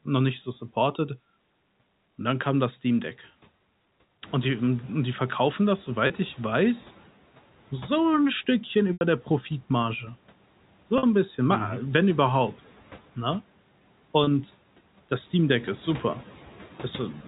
noch nicht so supported. Und dann kam das Steam Deck. Und die, und die verkaufen das, soweit ich weiß, so ein Stückchen über der Profitmarge. So ein bisschen, mhm. wenn überhaupt. Ne? Und das Steam Deck ist super. Es